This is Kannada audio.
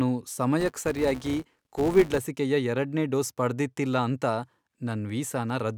ಸಮಯಕ್ ಸರ್ಯಾಗಿ ಕೋವಿಡ್ ಲಸಿಕೆಯ ಎರಡ್ನೇ ಡೋಸ್ ಪಡ್ದಿತ್ತಿಲ್ಲ ಅಂತ ನನ್ ವೀಸಾನ ರದ್ದು